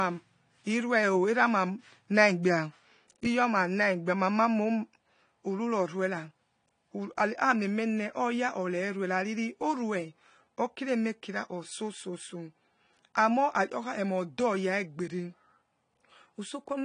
emama irueo irama nagbia iyoma naigbia mama no ururoruera rari amoime ne oyaererue rari orue okiraemekira osososo amoha emodoya egbere usoka